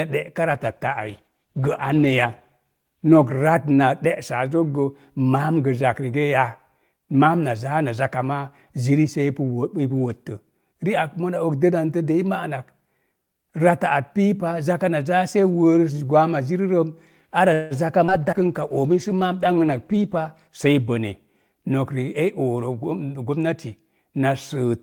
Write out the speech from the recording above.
ɗe'ka ratattə ai gə anniya. Nok rat na de'saa zok gə maam gə zak rigaya. Maam na zaa na zaka maa ziri seepu ipu wot ipu wottə. Ri'ak dənandə de ima'anak rata at pii pa, zaka na zaa sei wəərəs gwaam a zirirəm, ara zaka maa dakənka oomi sə maam ɗa-ənak piipa, sai. Nok riik, e oorə gomnati na səətə